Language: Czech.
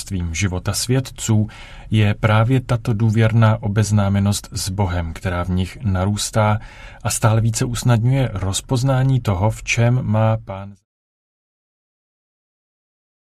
Tajemstvím života svědců je právě tato důvěrná obeznámenost s Bohem, která v nich narůstá a stále více usnadňuje rozpoznání toho, v čem má pán zalíbení. Pravá modlitba spočívá